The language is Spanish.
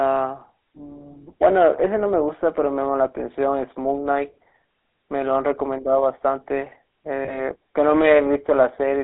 gusta? Mm, Bueno, ese no me gusta, pero me llama la atención. Es Moon Knight. Me lo han recomendado bastante. Eh, que no me he visto la serie